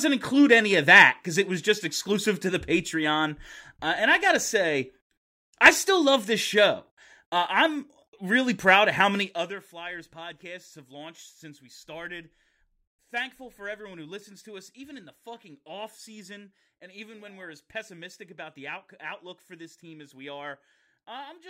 include any of that because it was just exclusive to the Patreon. Uh, and I gotta say, I still love this show. Uh, I'm really proud of how many other Flyers podcasts have launched since we started. Thankful for everyone who listens to us, even in the fucking off season, and even when we're as pessimistic about the out- outlook for this team as we are. Uh, I'm